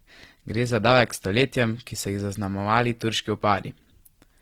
Gre za davek stoletjem, ki so jih zaznamovali turški vpadi?